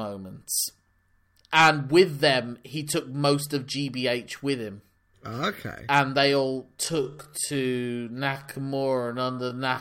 moment. And with them, he took most of GBH with him. Okay. And they all took to Nakamura, and under